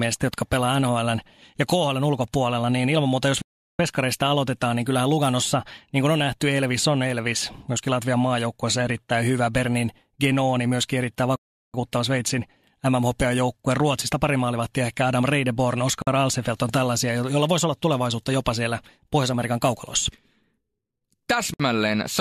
mielestä, jotka pelaa NHL ja KHL ulkopuolella. Niin ilman muuta, jos veskareista aloitetaan, niin kyllähän Luganossa, niin kuin on nähty, Elvis on Elvis. Myöskin Latvian maajoukkueessa erittäin hyvä. Bernin Genoni myöskin erittäin vakuuttava Sveitsin MMHP-joukkue. Ruotsista pari maalivahtia, ehkä Adam Reideborn, Oskar Alsefelt on tällaisia, joilla voisi olla tulevaisuutta jopa siellä Pohjois-Amerikan kaukalossa. Täsmälleen